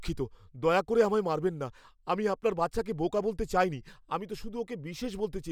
দুঃখিত, দয়া করে আমায় মারবেন না। আমি আপনার বাচ্চাকে বোকা বলতে চাইনি। আমি তো শুধু ওকে বিশেষ বলতে